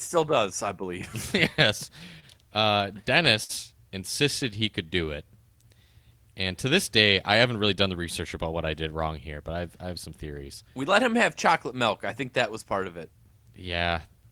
still does, I believe. yes. Uh, Dennis insisted he could do it. And to this day, I haven't really done the research about what I did wrong here, but I've, I have some theories. We let him have chocolate milk. I think that was part of it. Yeah.